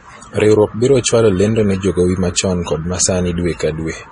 riwruok biro chwalo lendo ne jogowi machon kod ma sani dwe ka dwe